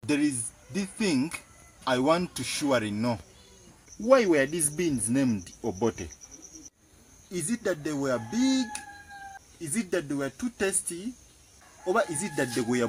there is this thing I want to surely know. Why were these beans named obote? Is it that they were big? Is it that they were too tasty? Or is it that they were